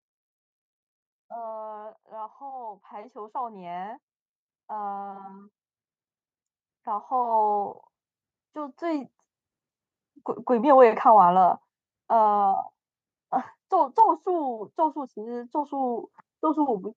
呃，然后排球少年，呃，然后就最鬼鬼灭我也看完了，呃，呃咒咒术咒术其实咒术咒术我不